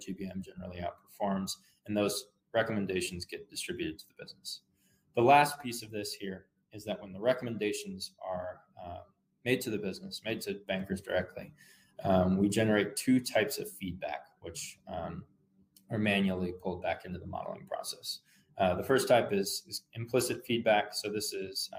LightGBM generally outperforms, and those recommendations get distributed to the business. The last piece of this here is that when the recommendations are uh, made to the business, made to bankers directly, um, we generate two types of feedback, which um, are manually pulled back into the modeling process. Uh, the first type is, is, implicit feedback. So this is